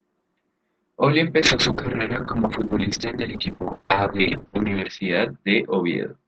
Oli empezó su carrera como futbolista en el equipo A. D. Universidad de Oviedo.